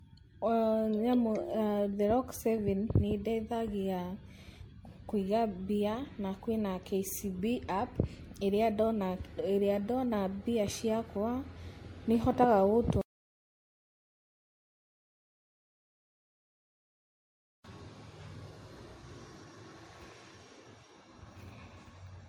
the Lock Savings nĩ ĩteithagia Kũiga mbia na kwĩna KCB App ĩrĩa ndona mbia ciakwa nĩ hotaga gũtwara